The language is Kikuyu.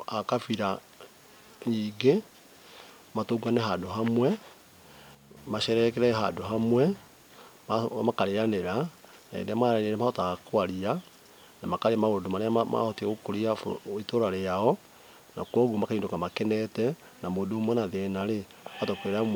a kabira nyingĩ matũngane handũ hamwe, macerekere handũ hamwe arabu makarĩanĩra, na hĩndĩ ĩrĩa mararĩa nĩmahotaga kwaria na makaria maũndũ marĩa maũndũ marĩa mangĩhota gũkũria itũra rĩao, na koguo makainũka makenete na mũndũ uma na thĩna-rĩ, akahota kwĩra